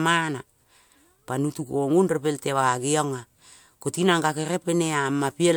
mana. Pa nutu kong ong repel tama geiongea, tinang kagerel peneama pielmo